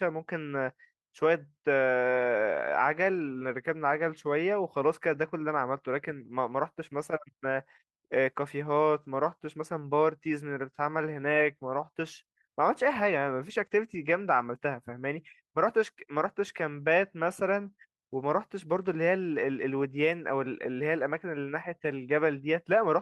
ممكن آه، شويه آه، عجل ركبنا عجل شويه وخلاص كده ده كل اللي انا عملته لكن ما ما رحتش مثلا آه، كافيهات ما رحتش مثلا بارتيز من اللي بتتعمل هناك ما رحتش ما عملتش اي حاجه يعني ما فيش اكتيفيتي جامده عملتها فاهماني ما رحتش ما رحتش كامبات مثلا وما رحتش برضو اللي هي ال... ال... الوديان او ال... اللي هي الاماكن اللي ناحيه الجبل ديت لا ما